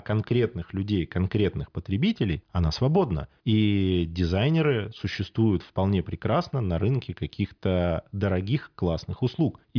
конкретных людей, конкретных потребителей, она свободна. И дизайнеры существуют вполне прекрасно на рынке каких-то дорогих классных услуг, и